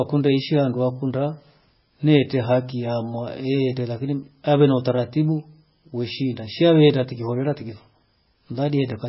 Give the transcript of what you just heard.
kakunda ishii andu hakunda hete haki yamwao eende lakini si aende na utaratibu weenda shi aende kiolela tu lamdi aende